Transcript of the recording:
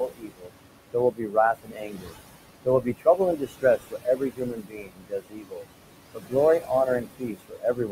evil, there will be wrath and anger. There will be trouble and distress for every human being who does evil, but glory, honor, and peace for everyone